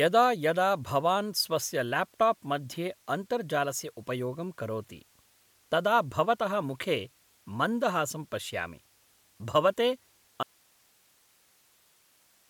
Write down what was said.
यदा यदा भवान् स्वस्य ल्याप्टाप् मध्ये अन्तर्जालस्य उपयोगं करोति तदा भवतः मुखे मन्दहासं पश्यामि, भवते